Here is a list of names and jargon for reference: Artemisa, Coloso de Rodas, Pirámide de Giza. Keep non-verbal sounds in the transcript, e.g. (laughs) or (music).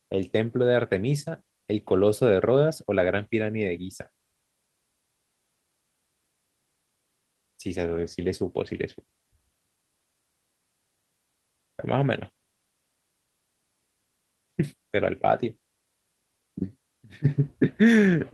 ¿El templo de Artemisa, el coloso de Rodas o la gran pirámide de Giza? Sí, se- sí le supo, sí le supo. Más o menos, pero al patio. (laughs)